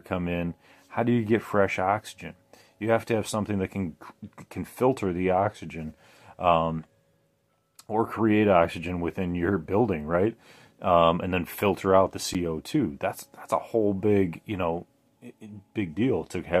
come in. How do you get fresh oxygen? You have to have something that can can filter the oxygen, um, or create oxygen within your building, right? Um, and then filter out the CO two. That's that's a whole big you know big deal to have